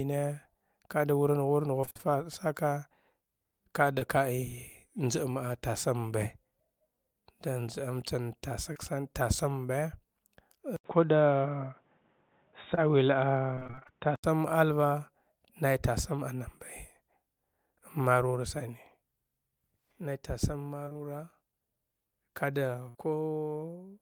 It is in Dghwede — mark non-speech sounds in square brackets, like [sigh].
ne ka da urnaghu “im” saka, kade ka'i njami tasin mbe, tanzin ean [unintelligible] tasin mbe ko da sawile tasin “m” alva nay tasin anambay marora sa enei nei tasin marora kada koh